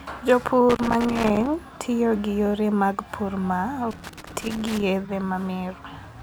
Jopur mang'eny tiyo gi yore mag pur ma ok ti gi yedhe mamero.